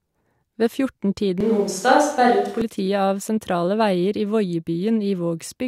Ved 14 tiden onsdag sperret politiet av sentrale veier i Voiebyen i Vågsbygd.